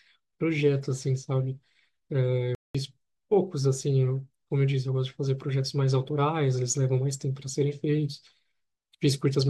projeto, assim, sabe? É, fiz poucos, assim, eu, como eu disse, eu gosto de fazer projetos mais autorais, eles levam mais tempo para serem feitos. Fiz